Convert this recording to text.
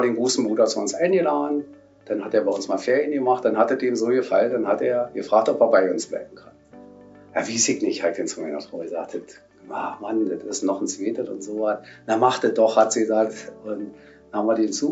den großen Bruder zu uns eingeladen dann hat er bei uns mal Ferien gemacht, dann hat er dem so gefallen, dann hat er gefragt, ob er bei uns bleiben kann. Er wies ich nicht, hat er zu meiner Frau gesagt, ach ah, Mann, das ist noch ein zweites und so was. Na, macht er doch, hat sie gesagt. Und dann haben wir den zu